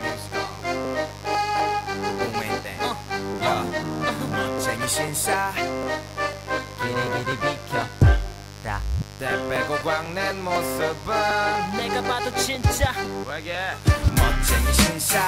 music on. 동맹땡. 야. 멋쟁이 신사. 길이길이 비켜라. 때 빼고 광낸 모습은 내가 봐도 진짜 왜게 멋쟁이 신사